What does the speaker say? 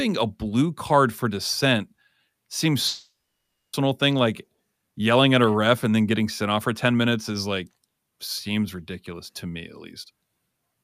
a blue card for dissent seems personal thing, like yelling at a ref and then getting sent off for ten minutes is like seems ridiculous to me at least.